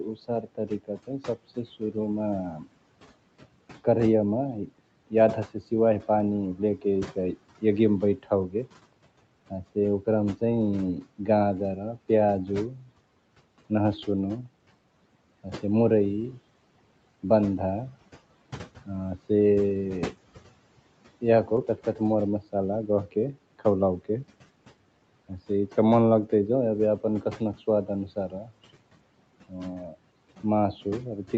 उसार तरिका चैं सब्से सुरुमा करहियामा यधासे सिवाही पानी लेके इचिका यागियामा बैठाओके । हसे ओकरमा चैं गांजर, प्याजु, नहसुन हसे मुरई, बन्धा हसे याको कथिकथी मरमसला गहके खौलाओके । हसे इचिका मन लगतै जौं एबे यापन कसनक स्वाद अनुसार मासु एबे